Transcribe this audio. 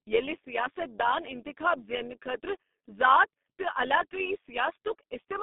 ییٚلہ سیاستدان انتخاب زیننہٕ خٲطرٕ ذات تہٕ علاقٲیی سیاستک استمال